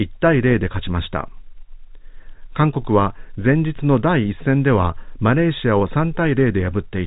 1対0で勝ちました韓国は前日の第1戦ではマレーシアを3対0で破ってい